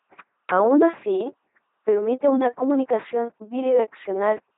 Aun así, permite una comunicación bidireccional